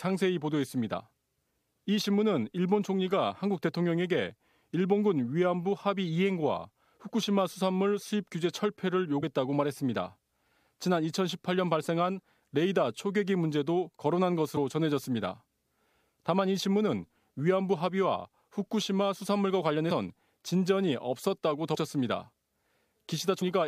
상세히 보도했습니다. 이 신문은 일본 총리가 한국 대통령에게 일본군 위안부 합의 이행과 후쿠시마 수산물 수입 규제 철폐를 요구했다고 말했습니다. 지난 2018년 발생한 레이다 초계기 문제도 거론한 것으로 전해졌습니다. 다만 이 신문은 위안부 합의와 후쿠시마 수산물과 관련해선 진전이 없었다고 덧붙였습니다. 기시다 총리가